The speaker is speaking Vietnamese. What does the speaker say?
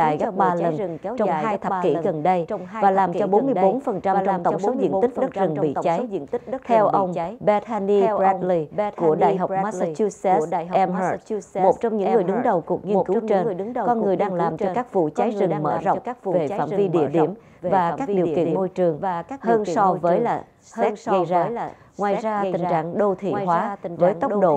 khiến cho mùa cháy rừng kéo dài gấp 3 lần trong hai thập kỷ gần đây và làm cho 44% trong tổng số diện tích đất rừng bị cháy. Theo ông Bethany Bradley của Đại học Massachusetts Amherst, một trong những người đứng đầu cuộc nghiên cứu trên, con người đang làm cho các vụ cháy rừng mở rộng về phạm vi địa điểm và các điều kiện môi trường hơn so với là xét gây ra. Ngoài ra, tình trạng đô thị